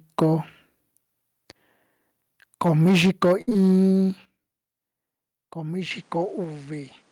xiko, komi xiko iin, komi xiko uvi,